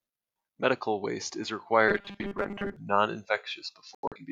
Medical waste is required to be rendered non-infectious before it can be